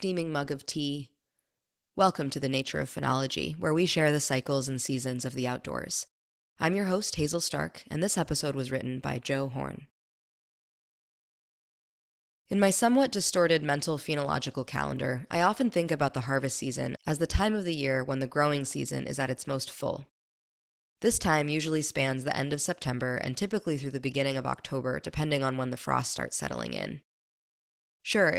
steaming mug of tea. Welcome to the Nature of Phenology, where we share the cycles and seasons of the outdoors. I'm your host, Hazel Stark, and this episode was written by Joe Horn. In my somewhat distorted mental phenological calendar, I often think about the harvest season as the time of the year when the growing season is at its most full. This time usually spans the end of September and typically through the beginning of October, depending on when the frost starts settling in. Sure,